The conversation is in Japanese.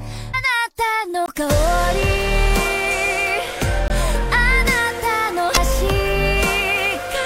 たの香り